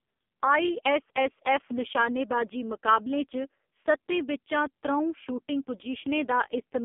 ISSF. निशानेबाजी मुकाबलें च, सत्तें बिच्चा त्र'ऊं शूटिंग पोजीशनें दा